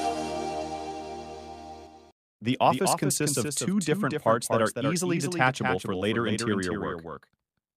The office consists of two different parts that are easily detachable for later interior work.